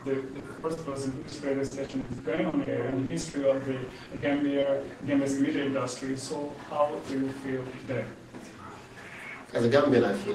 the, the, first person whose radio station is going on air in the history of the Gambia, Gambia's media industry. So how do you feel today? As a Gambian, I feel